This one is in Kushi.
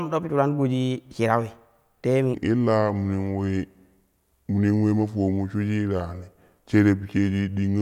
dop shuran gojii shirawi tee mun illa munin ule munin ule ma foulon mu shuiji ta yani, shereb shejui dinga